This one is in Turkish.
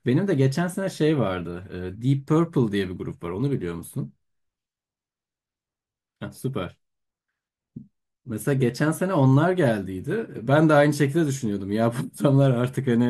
Benim de geçen sene şey vardı. e, Deep Purple diye bir grup var. Onu biliyor musun? Heh, süper. Mesela geçen sene onlar geldiydi. Ben de aynı şekilde düşünüyordum. Ya bu adamlar artık hani